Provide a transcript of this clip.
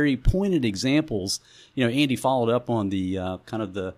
pointed examples. You know, Andy followed up on the uh, kind of the